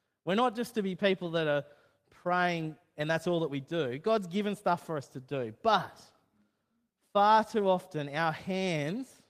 We're not just to be people that are praying and that's all that we do. God's given stuff for us to do. But far too often, our hands,